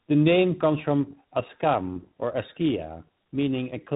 The name comes from "ascam" or "ascha" meaning